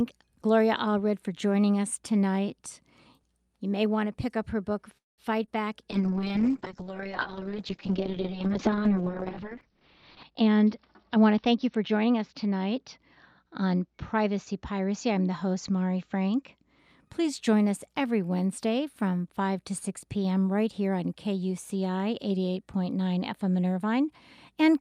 Gloria Allred for joining us tonight. You may want to pick up her book, Fight Back and Win by Gloria Allred. You can get it at Amazon or wherever. And I want to thank you for joining us tonight on Privacy Piracy. I'm the host, Mari Frank. Please join us every Wednesday from 5 to 6 p.m. right here on KUCI 88.9 FM in Irvine and